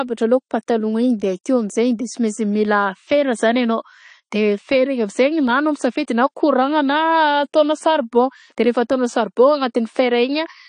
alô patalogna igny de akeo am'zegny de sy mainsy mila fera zany enao de fera igny amzay na enao misafidy na courant-gna na ataonao sarbô de rehefa ataonao saribô gna agnatiny fera igny